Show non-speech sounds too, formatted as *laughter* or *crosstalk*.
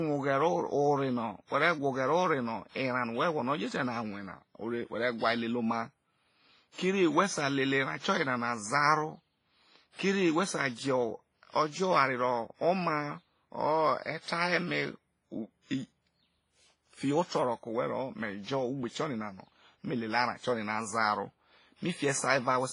rue oghe̠re̠ ore no whe̠ re̠ gwa oghe̠re̠ ore no̠ erao moo who gwo̠lo jo̠ ete e na rue nao re whe re gwa e lele oma kere-whe̠ sa lele oghere erao tio yena zaro kere who saijo̠ o̠jo̠ oware no̠ o̠maa or etaho̠ e̠me *hesitation* fiho̠ oto̠ roke owhe̠ roho̠ me̠ jo ogbe tionana me lele arao tion ana zaro fiki eve whe